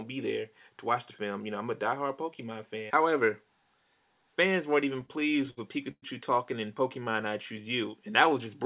be there to watch the film. You know, I'm a diehard Pokemon fan. However, fans weren't even pleased with Pikachu talking in Pokemon I Choose You, and that was just